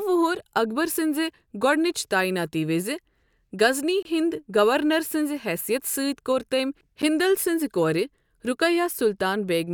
وُہُر اکبر سٕنٛز گۄڈنٕچ تعیِناتی وزِ، غزنی ہنٛد گورنر سنٛز حیثیت سۭتۍ کوٚر تٔمۍ ہندل سنٛز کورِ رقیہ سلطان بیگمِہ